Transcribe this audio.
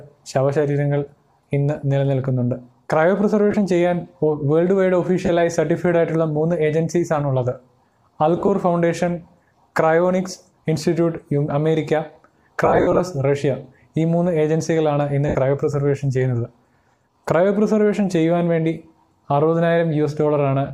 ശവശരീരങ്ങൾ ഇന്ന് നിലനിൽക്കുന്നുണ്ട് cryopreservation ചെയ്യാൻ വേൾഡ് വൈഡ് ഒഫീഷ്യലായി സർട്ടിഫൈഡ് ആയിട്ടുള്ള മൂന്ന് ഏജൻസീസ് ആണുള്ളത് Alcor foundation cryonics institute America KrioRus Russia ഈ മൂന്ന് ഏജൻസികളാണ് ഇന്ന് ക്രയോ പ്രിസർവേഷൻ ചെയ്യുന്നത് ക്രയോ പ്രിസർവേഷൻ ചെയ്യുവാൻ വേണ്ടി അറുപതിനായിരം യു എസ് ഡോളറാണ്